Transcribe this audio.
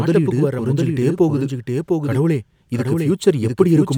Start அப்புக்கு வர்ற முதலீடு குறைஞ்சுகிட்டே போகுது. கடவுளே இதுக்கு ஃபியூச்சர்